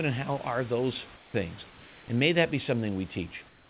and hell are those things. And may that be something we teach.